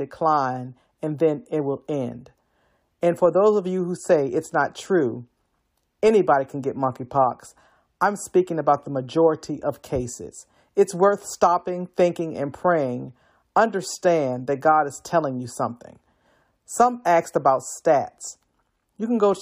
decline, and then it will end. And for those of you who say it's not true, anybody can get monkeypox. I'm speaking about the majority of cases. It's worth stopping, thinking, and praying. Understand that God is telling you something. Some asked about stats. You can go